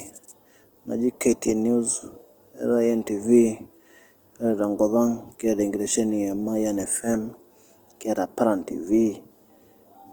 naji KTN News neetai NTV , ore tenkop ang' neetai Mayian FM, neetai Paran Tv